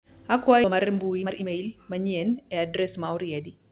akwayi mar mbui mar email mayien e adres ma oriedi